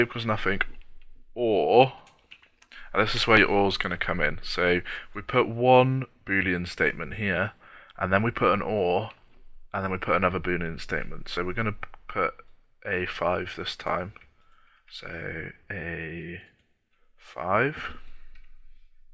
equals nothing, or, and this is where your or is going to come in. So we put one Boolean statement here, and then we put an or and then we put another Boolean statement. So we're going to put a5 this time. So a5.